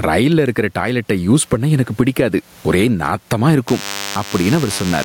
"ரயில்ல இருக்கற டாய்லெட்ட யூஸ் பண்ண எனக்கு பிடிக்காது, ஒரே நாத்தமா இருக்கும்" அப்படின்னு அவர் சொன்னாரு